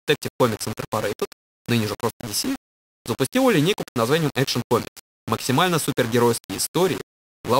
Detective Comics Incorporated, ныне же просто DC, запустило линейку под названием Action Comics – максимально супергеройские истории, главным